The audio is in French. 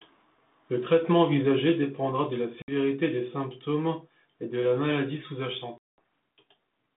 Le traitement envisagé dépendra de la sévérité des symptômes et de la maladie sous-jacente.